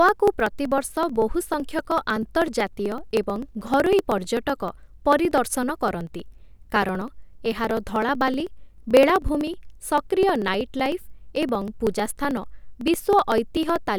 ଗୋଆକୁ ପ୍ରତିବର୍ଷ ବହୁସଂଖ୍ୟକ ଆନ୍ତର୍ଜାତୀୟ ଏବଂ ଘରୋଇ ପର୍ଯ୍ୟଟକ ପରିଦର୍ଶନ କରନ୍ତି କାରଣ ଏହାର ଧଳା ବାଲି, ବେଳାଭୂମି, ସକ୍ରିୟ ନାଇଟ୍ ଲାଇଫ୍, ଏବଂ ପୂଜାସ୍ଥାନ ବିଶ୍ୱ ଐତିହ୍ୟ